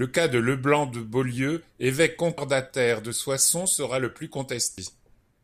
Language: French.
cas de Leblanc de Beaulieu, évêque concordataire de Soissons, sera le plus contesté.